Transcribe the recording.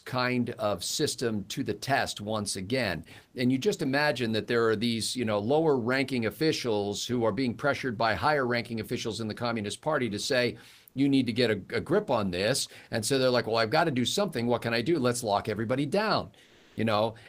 kind of system to the test once again. And you just imagine that there are these, you know, lower ranking officials who are being pressured by higher ranking officials in the Communist Party to say, you need to get a, a grip on this. And so they're like, well, I've got to do something. What can I do? Let's lock everybody down you know